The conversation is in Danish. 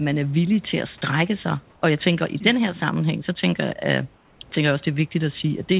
man er villig til at strække sig. Og jeg tænker, i den her sammenhæng, så tænker jeg, øh, at, tænker jeg også, det er vigtigt at sige, at det